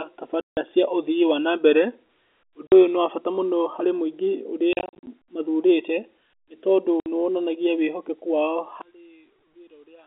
tabarĩra cia ũthii wa na mbere, ũndũ ũyũ nĩ wa bata mũno harĩ mũingĩ ũrĩa mathurĩte, nĩ tondũ nĩ wonanagia wĩhokekeku wao harĩ wĩra ũrĩa